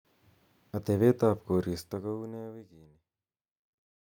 atebtab koristo ko kounee wiginii